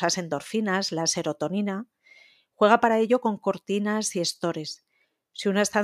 endorfinas, la serotonina. Juega para ello con cortinas y estores. Si una estancia